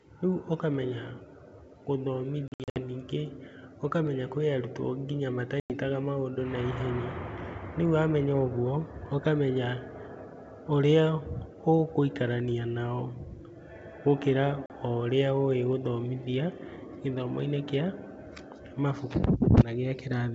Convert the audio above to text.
Rĩu ũkamenya gũthomithia, ningĩ ũkamenya kwĩ arutwo matanyitaga maũndũ na ihenya. Rĩu wamenya ũguo, ũkamenya ũrĩa gũikarania nao, gũkĩra o ũrĩa ũwĩ gũthomithia gĩthomo-inĩ kĩa mabuku kana gĩa